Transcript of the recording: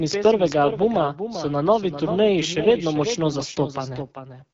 Pesmi s prvega albuma so na novi turneji še vedno močno zastopane.